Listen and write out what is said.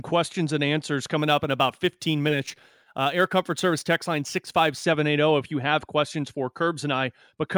questions and answers coming up in about 15 minutes. Uh, Air Comfort Service text line 65780 if you have questions for Curbs and I. But